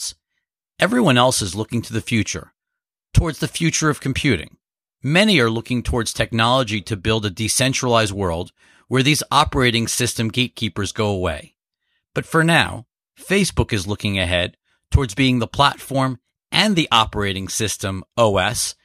everyone else is looking to the future, towards the future of computing. Many are looking towards technology to build a decentralized world where these operating system gatekeepers go away. But for now, Facebook is looking ahead towards being the platform and the operating system OS